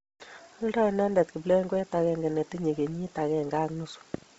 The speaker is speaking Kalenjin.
oldi inendet kiplekwet agenge ne tinyei kenyit agenge ak nusu